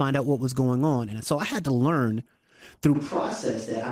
find out what was going on. And so I had to learn through process that I couldn't